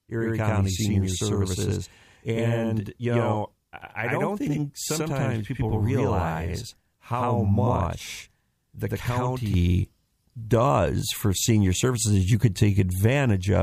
Erie County Senior Services, and you know, I don't think sometimes people realize how much the county does for senior services you could take advantage of